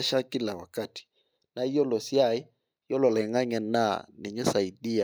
kesha Kila wakati naa iyiolo sii ae iyiolo oloingang'e ninye oisaidia